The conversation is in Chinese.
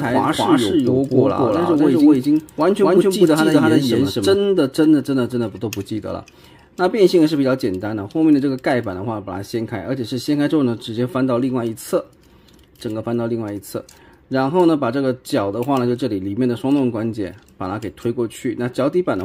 台华视有播过了啊，但是我已经完全不记得他在演什么，真的真的真的真的不都不记得了。那变形也是比较简单的，后面的这个盖板的话，把它掀开，而且是掀开之后呢，直接翻到另外一侧，整个翻到另外一侧。然后呢，把这个脚的话呢，就这里里面的双动关节，把它给推过去。那脚底板的